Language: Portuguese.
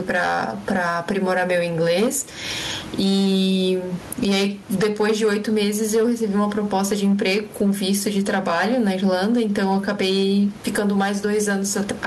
para para aprimorar meu inglês. E, e aí, depois de oito meses, eu recebi uma proposta de emprego com visto de trabalho na Irlanda, então eu acabei ficando mais dois anos a, a